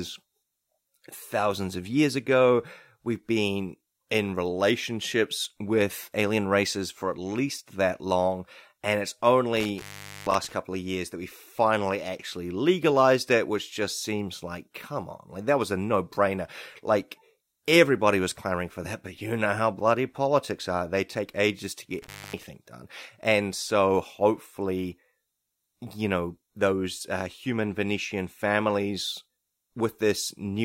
thousands of years ago. We've been in relationships with alien races for at least that long. And it's only couple of years that we finally actually legalized it, which just seems like, come on, like that was a no brainer. Like, Everybody was clamoring for that, but you know how bloody politics are. They take ages to get anything done. And so hopefully, you know, those uh, human Venetian families with this new